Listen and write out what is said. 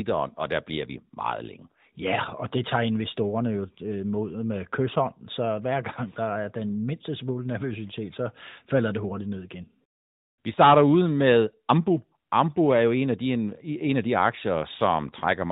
og der bliver vi meget længe. Ja, og det tager investorerne jo øh, mod med kysshånd, så hver gang der er den mindste smule nervøsitet, så falder det hurtigt ned igen. Vi starter ude med Ambu, Ambo er jo en af, de, en, en af de aktier, som trækker